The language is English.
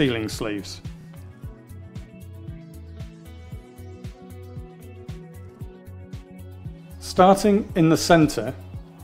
sealing sleeves. Starting in the centre,